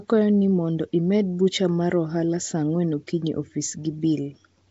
akwayo ni mondo imed bucha mar ohala saa angwen okinyi e ofis gi bill